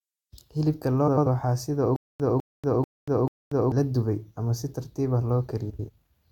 Hilibka lo'da waxaa sida ugu la dubay ama si tartiib ah loo kariyey.